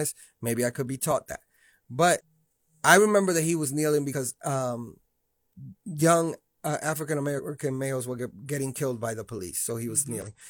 maybe I could be taught that. But I remember that he was kneeling because um, young uh, African American males were get, getting killed by the police, so he was mm-hmm. kneeling.